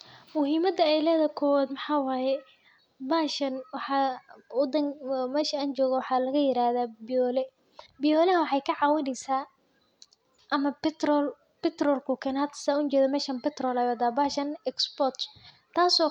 Muhiimada ilayda kowad maxaa waaye. bashan waxa wadan mashan jooga waxaa laga yiraahdaa biyooli. Biyooli waxay ka caawinaysa ama petrol petrolku keenaysa unjada mashan petrol awooda. Mashan export taasoo